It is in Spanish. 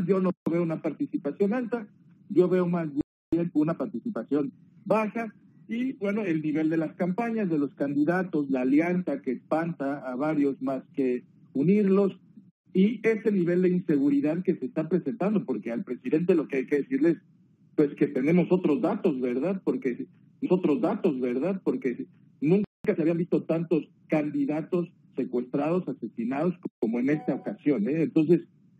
yo no veo una participación alta, yo veo más bien una participación baja, y bueno, el nivel de las campañas, de los candidatos, la alianza que espanta a varios más que unirlos, y ese nivel de inseguridad que se está presentando, porque al presidente lo que hay que decirles, pues que tenemos otros datos, ¿verdad? Porque nunca se habían visto tantos candidatos secuestrados, asesinados, como en esta ocasión. ¿eh? Entonces,